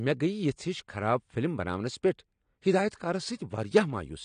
مےٚ گٔیۍ یژھ ہِش خراب فِلم بناونس پیٹھ ہدایتکارس سۭتہِ واریاہ مایوٗسی